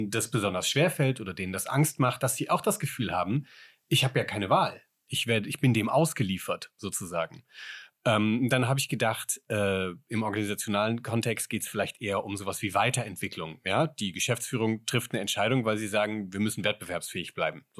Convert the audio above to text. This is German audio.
das besonders schwer fällt oder denen das Angst macht, dass sie auch das Gefühl haben, ich habe ja keine Wahl. Ich werde, ich bin dem ausgeliefert, sozusagen. Ähm, dann habe ich gedacht, äh, im organisationalen Kontext geht es vielleicht eher um sowas wie Weiterentwicklung. Ja, die Geschäftsführung trifft eine Entscheidung, weil sie sagen, wir müssen wettbewerbsfähig bleiben, so